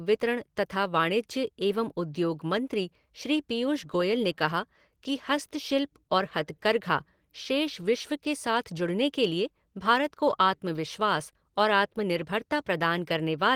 वितरण तथा वाणिज्य एवं उद्योग मंत्री श्री पीयूष गोयल ने कहा कि हस्तशिल्प और हथकरघा शेष विश्व के साथ जुड़ने के लिए भारत को आत्मविश्वास और आत्मनिर्भरता प्रदान करने